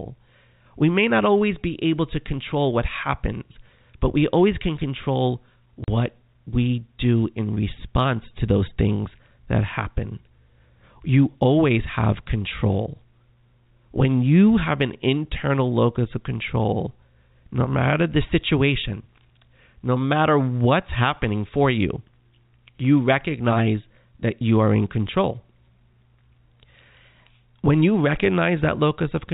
We may not always be able to control what happens, but we always can control what we do in response to those things that happen. You always have control. When you have an internal locus of control, no matter the situation, no matter what's happening for you, you recognize that you are in control. When you recognize that locus of